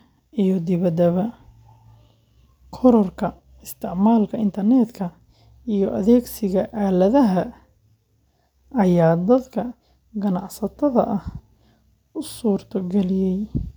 iyo dipadaba. Korarka isticmalka Intarnetka iyo adegsiga aladaha aya dadka ganacstada ah u suurto galiyay